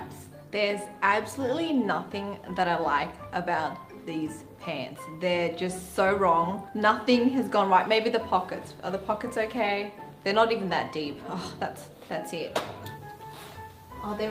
There's absolutely nothing that I like about these pants. They're just so wrong. Nothing has gone right. Maybe the pockets. Are the pockets okay? They're not even that deep. Oh, that's, that's it. Oh, they're